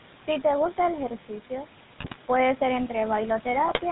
si te gusta el ejercicio, puede ser entre bailoterapia,